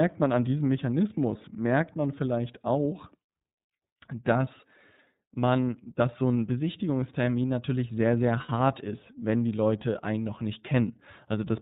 merkt man an diesem Mechanismus, merkt man vielleicht auch, dass man, dass so ein Besichtigungstermin natürlich sehr, sehr hart ist, wenn die Leute einen noch nicht kennen. Also das